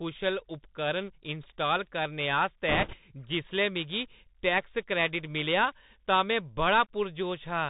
उपकरण इनस्टाल करने आस्तै जिसलै मिगी टैक्स क्रैडिट मिलेआ तां में बड़ा पुरजोश हा।